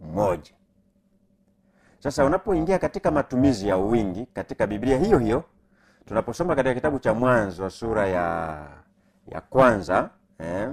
mmoja sasa unapoingia katika matumizi ya wingi katika bibilia hiyo hiyo tunaposoma katika kitabu cha mwanzo sura ya ya kwanza eh,